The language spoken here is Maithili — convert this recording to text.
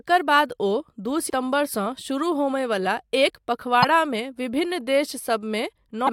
तकर बाद ओ दू सितम्बरसँ शुरू होमयवला एक पखवाड़ामे विभिन्न देशसभमे